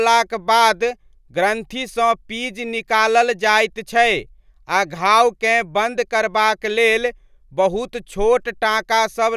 बाद ग्रन्थिसँ पीज निकालल जाइत छै आ घावकेँ बन्द करबाक लेल बहुत छोट टाँकासब